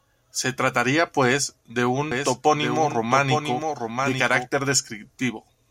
Se trataría, pues, de un topónimo románico de carácter descriptivo.